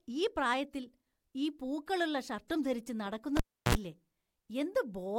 ഈ പ്രായത്തില്‍ ഈ പൂക്കളുള്ള ഷര്‍ട്ടും ധരിച്ച് നടക്കുന്നത് കണ്ടില്ലേ, എന്ത്